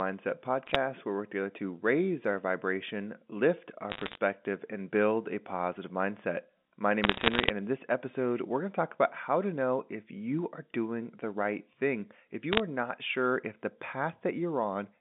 Mindset Podcast, where we're together to raise our vibration, lift our perspective, and build a positive mindset. My name is Henry, and in this episode, we're going to talk about how to know if you are doing the right thing. If you are not sure if the path that you're on